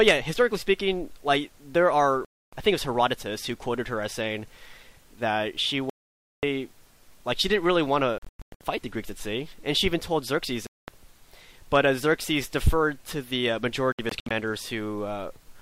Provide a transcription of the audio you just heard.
yeah, historically speaking, like there are, I think it was Herodotus who quoted her as saying that she was really, like, she didn't really want to fight the Greeks at sea, and she even told Xerxes but uh, Xerxes deferred to the uh, majority of his commanders who uh,